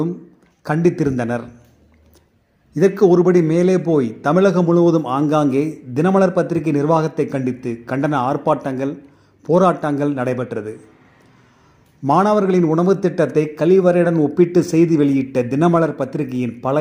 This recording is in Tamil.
கண்டித்திருந்தனர் இதற்கு ஒருபடி மேலே போய் தமிழகம் முழுவதும் ஆங்காங்கே தினமலர் பத்திரிகை நிர்வாகத்தை கண்டித்து கண்டன ஆர்ப்பாட்டங்கள் போராட்டங்கள் நடைபெற்றது மாணவர்களின் உணவு திட்டத்தை கழிவறையுடன் ஒப்பிட்டு செய்தி வெளியிட்ட தினமலர் பத்திரிகையின் பல